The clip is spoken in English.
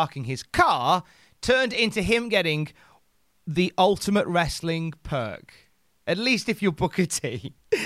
parking his car turned into him getting the ultimate wrestling perk. At least if you're Booker T.